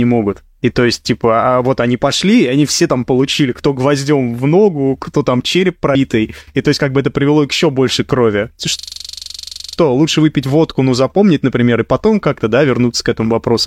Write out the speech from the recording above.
могут. И то есть, типа, а вот они пошли, и они все там получили, кто гвоздем в ногу, кто там череп пробитый. И то есть, как бы это привело к еще больше крови. Что, лучше выпить водку, ну, запомнить, например, и потом как-то, да, вернуться к этому вопросу,